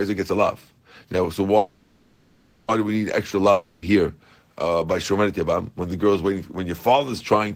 her gets a love. Now, so why do we need extra love here uh, by Shomeret Yabam when the girl's waiting? when your father's trying